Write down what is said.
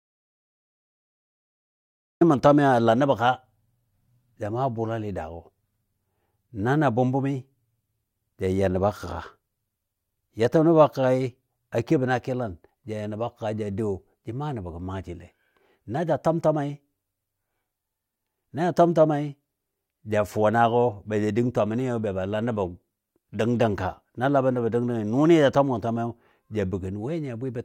mə twami a la nəbɔka? Ja maabɔ bʊlalɨ daagɔ. Na na bʊm bʊmɨ ja ya nəbɔ a kəgga yatəm nəbɔ a kəggai a ke bɔ na kɨlan ja dou jə maa nəbɔ gəm maajilɛ, na ja twam twamai, na ja twam twamai ja fuwa naagɔ baja dəng twama nɨ be ba la nəbɔ dəng dəngka? Na la bɔ nəbɔ dəng dəngi nʊni ja twam gən twamai ja bə gən we nyi a bwɨ bə